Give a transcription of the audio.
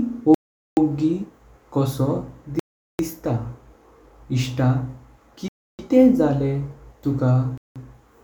औगी काशो दिसता इष्ट किटे जाले तुका।